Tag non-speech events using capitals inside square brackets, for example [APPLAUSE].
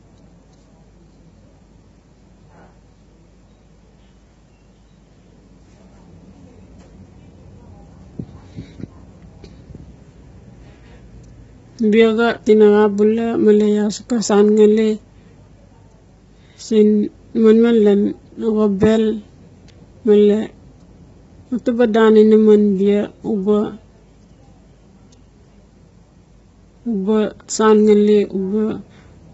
bexa tinaxa bula male iaa suk a san ngali, siin manman lan xabel [NOISE] male no tuba da inaman bia u ba sa ngali u ba.